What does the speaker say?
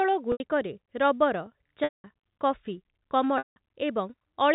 rubber, coffee, କମଳା ଏବଂ